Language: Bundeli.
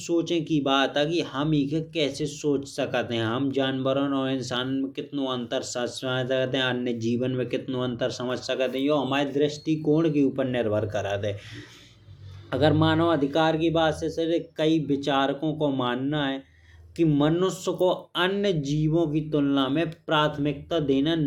सोचे कि बात अ की हम इके कैसे सोच सकत है। हम जनवारन और इंसान में कितनो अंतर समझ सकत है। अन्य जीवन में कितनो अंतर समझ सकत है जो हामाय दृष्टिकोड के उपर निर्भर करत है। अगर मानव अधिकार की बात से कई विचार उको मनना है। कि मनुष्य को अन्य जीवो की तुलना में प्राथमिकता देना